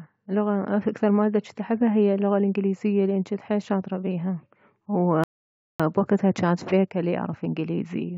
لغة اكثر مادة جنت احبها هي اللغة الانكليزية لان جنت حيل شاطرة بيها وبوكتها جانت فيكة الي يعرف انكليزي